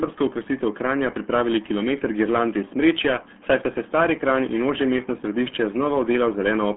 okrasitev Kranja pripravili kilometer girland iz smrečja, saj sta se stari Kranj in ožje mestno središče znova odela v zeleno